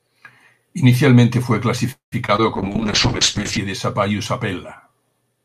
Inicialmente fue clasificado como una subespecie de "Sapajus apella".